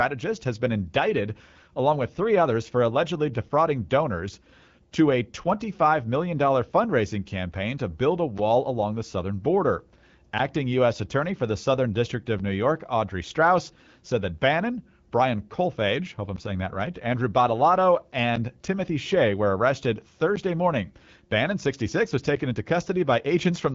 strategist, has been indicted along with three others for allegedly defrauding donors to a $25 million fundraising campaign to build a wall along the southern border. Acting U.S. Attorney for the Southern District of New York, Audrey Strauss, said that Bannon, Brian Kolfage, hope I'm saying that right, Andrew Badolato, and Timothy Shea were arrested Thursday morning. Bannon, 66, was taken into custody by agents from